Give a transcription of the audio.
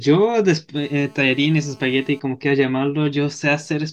yo de eh, tallarines, espagueti, como quieras llamarlo, yo sé hacer